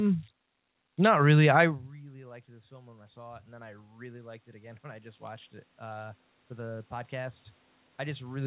not really. I really liked this film when I saw it, and then I really liked it again when I just watched it uh, for the podcast. I just really like